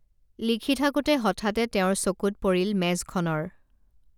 লিখি থাকোঁতে হঠাতে তেওঁৰ চকুত পৰিল মেজখনৰ